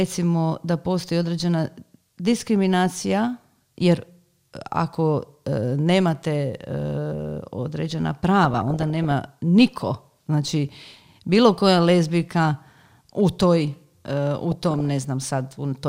recimo da postoji određena diskriminacija jer ako nemate određena prava onda nema niko znači bilo koja lezbika u toj u tom ne znam sad u toj